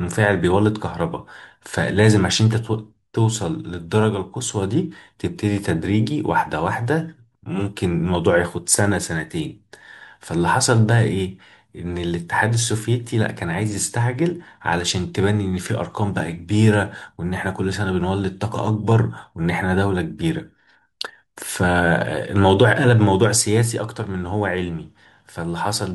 مفاعل بيولد كهرباء فلازم عشان انت تو- توصل للدرجة القصوى دي تبتدي تدريجي واحدة واحدة ممكن الموضوع ياخد سنة سنتين فاللي حصل بقى ايه ان الاتحاد السوفيتي لا كان عايز يستعجل علشان تبني ان في ارقام بقى كبيرة وان احنا كل سنة بنولد طاقة اكبر وان احنا دولة كبيرة فالموضوع قلب موضوع سياسي اكتر من ان هو علمي فاللي حصل